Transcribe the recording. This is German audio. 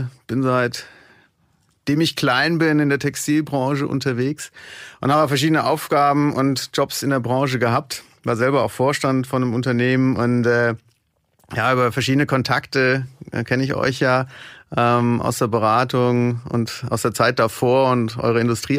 bin seit dem ich klein bin in der Textilbranche unterwegs und habe verschiedene Aufgaben und Jobs in der Branche gehabt, war selber auch Vorstand von einem Unternehmen und äh, ja, über verschiedene Kontakte äh, kenne ich euch ja ähm, aus der Beratung und aus der Zeit davor und eure